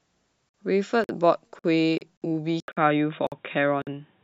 Rayford bought Kuih Ubi Kayu For Caron